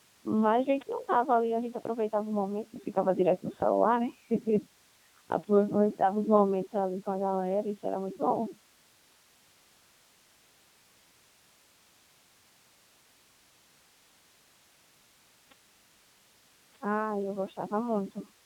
Mas a gente não tava ali, a gente aproveitava o momento, não ficava direto no celular, né? Aproveitava os momentos ali com a galera, isso era muito bom. Ah, eu gostava muito.